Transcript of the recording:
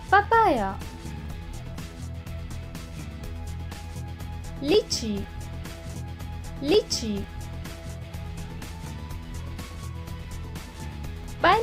papaya lychee